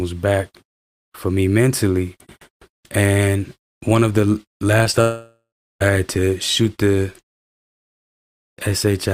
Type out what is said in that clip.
back for me mentally. And one of the last had to shoot the SHIT